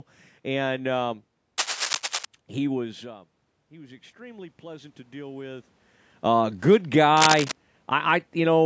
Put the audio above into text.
and um, he was uh, he was extremely pleasant to deal with. Uh, good guy. I, I, you know,